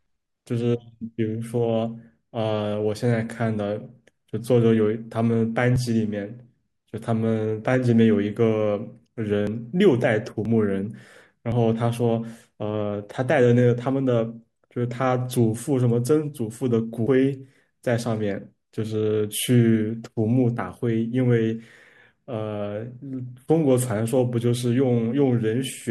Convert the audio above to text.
就是比如说，呃，我现在看的，就作者有他们班级里面，就他们班级里面有一个人六代土木人，然后他说，呃，他带的那个他们的，就是他祖父什么曾祖父的骨灰在上面，就是去土木打灰，因为。呃，嗯中国传说不就是用用人血